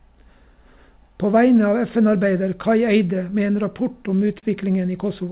På vegne av FN arbeider Kai Eide med en rapport om utviklingen i Kosovo.